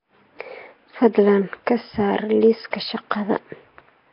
fadlan ka saar liiska shaqada